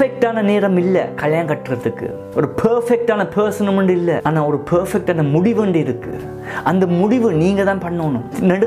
பர்ஃபெக்டான நேரம் இல்லை கல்யாணம் கட்டுறதுக்கு ஒரு பர்ஃபெக்டான பர்சன் ஒன்று இல்லை ஆனால் ஒரு பர்ஃபெக்டான முடிவு ஒன்று இருக்குது அந்த முடிவு நீங்கள் தான் பண்ணணும் நடுக்க